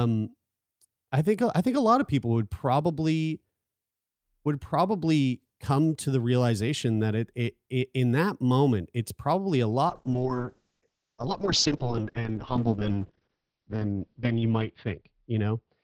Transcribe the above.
um i think i think a lot of people would probably would probably come to the realization that it, it, it, in that moment it's probably a lot more a lot more simple and, and humble than than than you might think you know